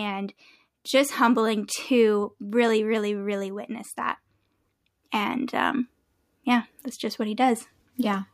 and just humbling to really really really witness that. And um yeah, that's just what he does. Yeah,